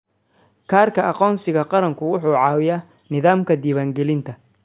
Kaarka aqoonsiga qaranku wuxuu caawiyaa nidaamka diiwaangelinta.